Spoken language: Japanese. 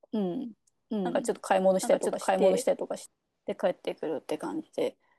うん。なんかちょっと買い物したりとかして、で帰ってくるって感じで。